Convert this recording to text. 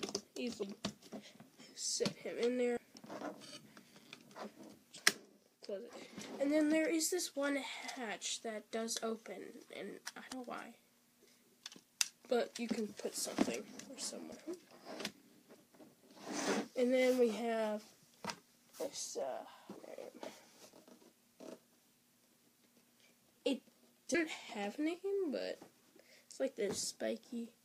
easily sit him in there. Just close it. And then there is this one hatch that does open, and I know why. But you can put something or someone And then we have this, uh, name? doesn't have a name, but it's like this spiky